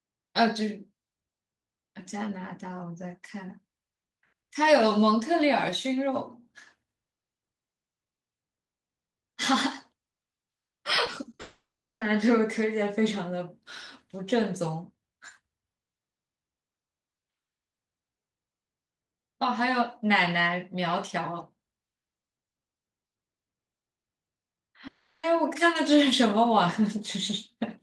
啊，就是加拿大，我在看，它有蒙特利尔熏肉，来这个推荐非常的不正宗哦，还有奶奶苗条，呀，我看的这是什么网？这是